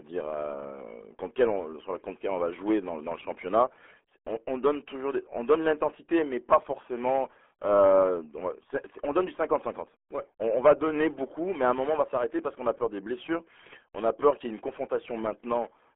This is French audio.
dire, euh, contre quel on, sur la contre quel on va jouer dans, dans le championnat. On, donne toujours, on donne l'intensité, mais pas forcément. Euh, on, donne du 50-50. On, on, va donner beaucoup, mais à un moment on va s'arrêter parce qu'on a peur des blessures. On a peur qu'il y ait une confrontation maintenant